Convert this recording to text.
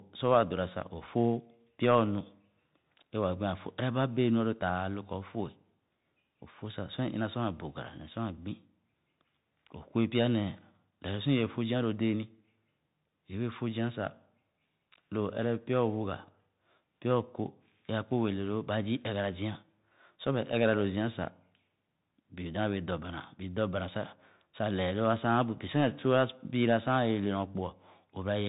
Sor waa dora sah o’fōh pya o’nu é waa ghi’a foh, ereba bēē nu alo, taa alō kɔ afoh ē ofoh sah sor ē ina sor bugara neh sor a’gbi, o’kue pya néé. Ē sor i’ee foh zia lō déé ni, i wēē foh zia sah, lō o’ere pya o’wuga, pya e’koh é akpo wēē le lōō, ba’e zii ɛgara zia. Sor bae ɛgara lo zia sah, bii dana bēē dɔ bànà, bü dɔ bànà sah, sah lɛɛ lō asāen bu bi sikēn su’a biira asāen ē are le nyor kpo ā, o’bara yere